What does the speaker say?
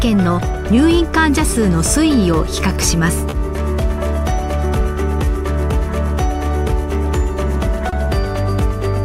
県の入院患者数の推移を比較します